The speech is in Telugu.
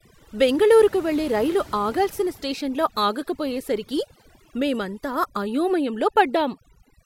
బెంగళూరుకు వెళ్లే రైలు ఆగాల్సిన స్టేషన్లో ఆగకపోయేసరికి మేమంతా అయోమయంలో పడ్డాం.